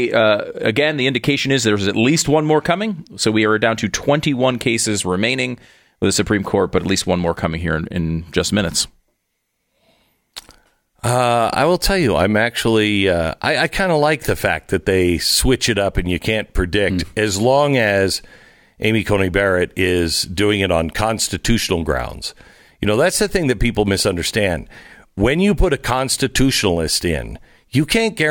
uh, again, the indication is there's at least one more coming. So we are down to 21 cases remaining with the Supreme Court, but at least one more coming here in, in just minutes. Uh, I will tell you, I'm actually, uh, I, I kind of like the fact that they switch it up and you can't predict mm as long as Amy Coney Barrett is doing it on constitutional grounds. You know, that's the thing that people misunderstand. When you put a constitutionalist in, you can't